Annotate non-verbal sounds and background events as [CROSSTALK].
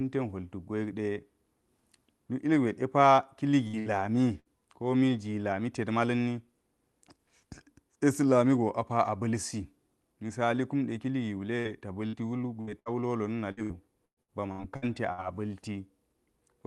ten hwol tuk go yek ɗe duk ilgwe ɗepa killigi lami, ko milji lami ted ma̱la̱nni [HESITATION] ɗe sa̱ lami go apa a ba̱sli. Misali kumɗe kili wule ta ba̱lti wulpi gwe ta wulwolo na̱ naliwu man kanti a ba̱lti,